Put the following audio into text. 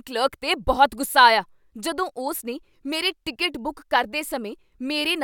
clerk 'ਤੇ ਬਹੁਤ ਗੁੱਸਾ ਆਇਆ ਜਦੋਂ ਉਸਨੇ ਮੇਰੀ ਟਿਕਟ ਬੁੱਕ ਕਰਦੇ ਸਮੇਂ ਮੇਰੇ